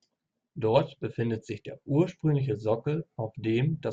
Dort befindet sich der ursprüngliche Sockel, auf dem das